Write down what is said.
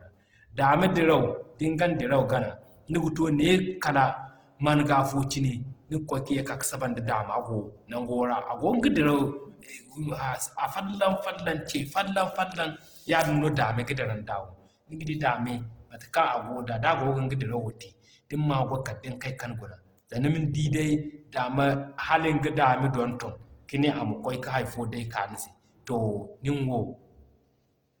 da. Daama diraw, din gan diraw gana, niga too ne kala manga fo cine niga kwaay ka ye ka saban da Daama go nango ra. A goo nga diraw a folloŋ folloŋ ce folloŋ folloŋ yaadin no Daame ga diran da. Niga di Daame mate kaŋ a goo da, da goo gin ga dirawo te, din man haggoy niga kay kan guna. Zama ni di day Daame halin ga Daame donton ka ne ama kwaay ka hay fo day ka ni se, too nin wo.